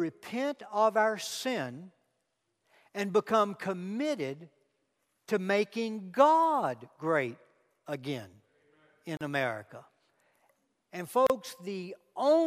repent of our sin and become committed to making God great again in America. And, folks, the only